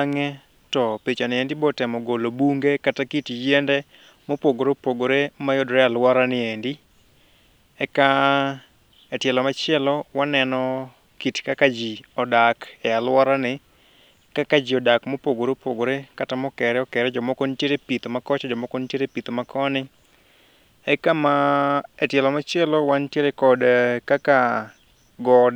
bang'e to pichani endi to pichani be otemo golo bunge kata kit yiende mopogore opogore, ma yudore e aluorani endi, eka etielo machielo, waneno kaka ji odak e aluorani, kaka ji odak mopogore opogore, kata mokere okere, jomoko nitie pith makocha jomoko nitiere e pith makoni, eka etielo machielo wan tie kod kaka gode